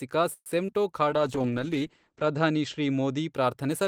ಸೆಮ್ಟೊಖಾಡಝೋಂಗ್ನಲ್ಲಿ ಪ್ರಧಾನಿ ಶ್ರೀ ಮೋದಿ ಪ್ರಾರ್ಥನೆ